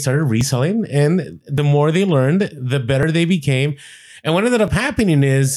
started reselling and the more they learned the better they became and what ended up happening is